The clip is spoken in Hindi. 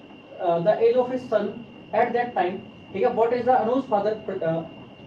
the age of his son at that time ठीक है what is the Anuj father